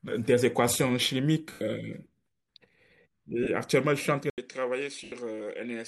des équations chimiques. euh, et actuellement, je suis en train de travailler sur euh, un